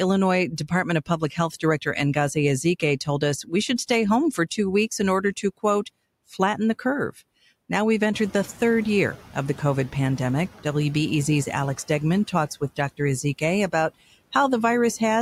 Illinois Department of Public Health Director Ngozi Ezike told us we should stay home for two weeks in order to, quote, flatten the curve. Now we've entered the third year of the COVID pandemic. WBEZ's Alex Degman talks with Dr. Ezike about how the virus has